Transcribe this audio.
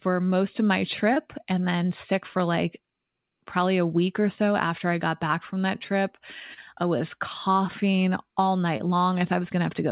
for most of my trip and then sick for like probably a week or so after I got back from that trip. I was coughing all night long. I thought I was going to have to go